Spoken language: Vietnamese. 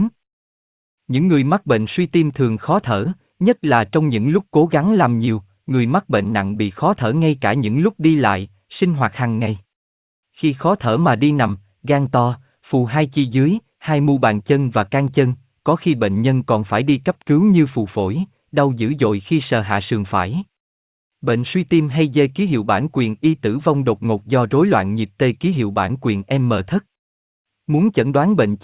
Những người mắc bệnh suy tim thường khó thở, nhất là trong những lúc cố gắng làm nhiều, người mắc bệnh nặng bị khó thở ngay cả những lúc đi lại, sinh hoạt hàng ngày. Khi khó thở mà đi nằm, gan to, phù hai chi dưới, hai mu bàn chân và can chân, có khi bệnh nhân còn phải đi cấp cứu như phù phổi, đau dữ dội khi sờ hạ sườn phải. Bệnh suy tim hay dê ký hiệu bản quyền y tử vong đột ngột do rối loạn nhịp tê ký hiệu bản quyền M thất. Muốn chẩn đoán bệnh